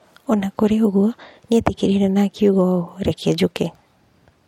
O na kũrĩ ũguo, nĩ eyĩtĩkirie na akiuga ũũ: "Reke njoke".